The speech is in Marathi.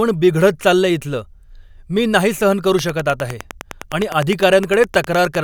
बिघडत चाललंय इथलं. मी नाही सहन करू शकत आता हे आणि अधिकाऱ्यांकडे तक्रार